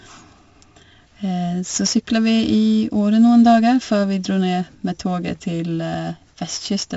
Så sykla vi i Åre noen dager før vi dro ned med toget til vestkysten